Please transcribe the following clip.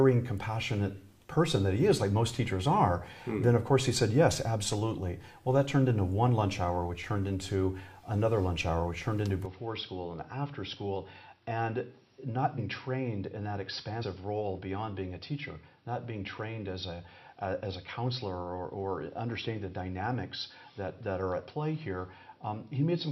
compassionate person that he is, like most teachers are, hmm then of course he said, Yes, absolutely. Well, that turned into one lunch hour, which turned into another lunch hour, which turned into before school and after school, and not being trained in that expansive role beyond being a teacher, not being trained as a as a counselor or, or understanding the dynamics that, that are at play here, um, he made some